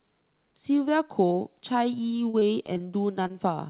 Sylvia Kho Chai Yee Wei and Du Nanfa